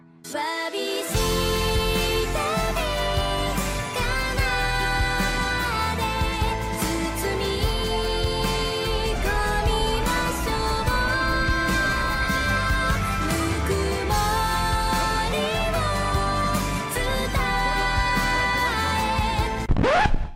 Babi,